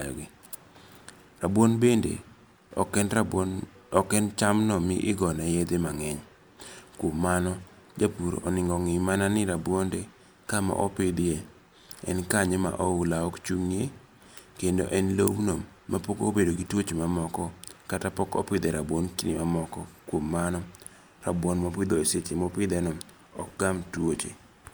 gi. Rabuon bende ok en cham no migone ne yedhe mang'eny. Kuom mano, japur oneng' ng'i mana ni rabuonde kamopidhie en kanyo ma oula ok chung'e kendo en lowno mapok obede gi tuoche mamoko kata ma pok opidhe rabuon kinde mamoko. Kuon mano rabuon mopidho seche mopidhe no ok gam tuoche.